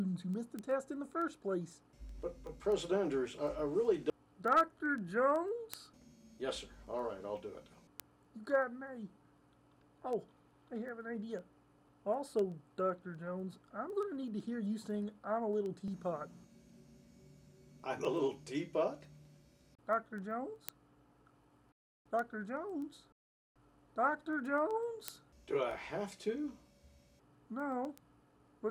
students who missed the test in the first place. But, but President Andrews, I, I really don't. Dr. Jones? Yes, sir. All right, I'll do it. You got me. Oh, I have an idea. Also, Dr. Jones, I'm going to need to hear you sing I'm a Little Teapot. I'm a Little Teapot? Dr. Jones? Dr. Jones? Dr. Jones? Do I have to? No, but